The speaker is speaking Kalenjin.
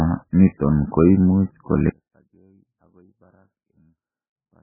niton koimuch koletagei